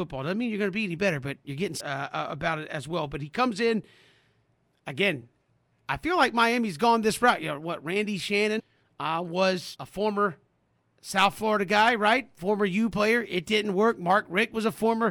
football. Doesn't mean you're going to be any better, but you're getting uh, uh, about it as well. But he comes in again. I feel like Miami's gone this route. You know what? Randy Shannon uh, was a former South Florida guy, right? Former U player. It didn't work. Mark Richt was a former